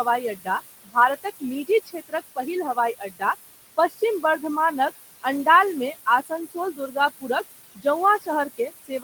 हवाई अड्डा, भारतक निजी क्षेत्रक पहिल हवाई अड्डा, पश्चिम बर्धमानक अण्डालमे आसनसोल दुर्गापुरक जौंआँ शहरकेँ सेवा